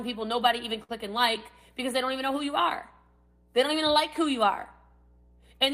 people nobody even click and like because they don't even know who you are. They don't even like who you are. And